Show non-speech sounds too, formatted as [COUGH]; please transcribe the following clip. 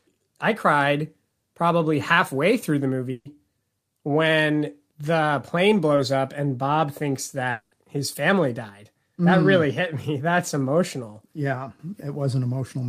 I cried probably halfway through the movie when the plane blows up and Bob thinks that his family died. That mm. really hit me. [LAUGHS] That's emotional. Yeah, it was an emotional